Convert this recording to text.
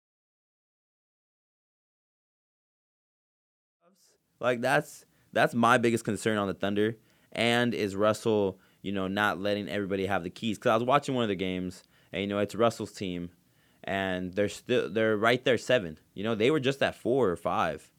like is Paul George going to stay if the Thunder don't even make the playoffs? Like that's that's my biggest concern on the Thunder and is Russell, you know, not letting everybody have the keys cuz I was watching one of the games and you know, it's Russell's team and they're still they're right there 7. You know, they were just at 4 or 5.